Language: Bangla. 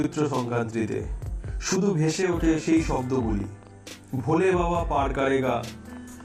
চৈত্র সংক্রান্তিতে শুধু ভেসে ওঠে সেই শব্দগুলি ভোলে বাবা পার কারেগা